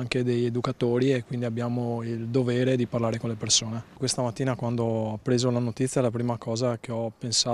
anche dei educatori e quindi abbiamo il dovere di parlare con le persone. Questa mattina quando ho preso la notizia la prima cosa che ho